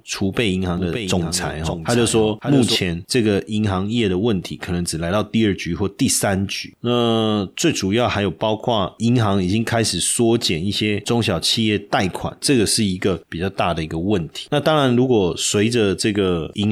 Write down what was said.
储备银行的总裁哈，他就说目前这个银行业的问题可能只来到第二局或第三局，那最主要还有包括银行已经开始缩。减一些中小企业贷款，这个是一个比较大的一个问题。那当然，如果随着这个银